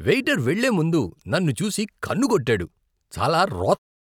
Waiter వెళ్ళే ముందు నన్ను చూసి కన్ను కొట్టాడు. చాలా రోత పుడుతుంది.